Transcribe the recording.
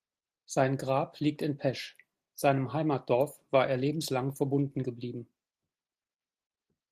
Sein Grab liegt in Pesch; seinem Heimatdorf war er lebenslang verbunden geblieben.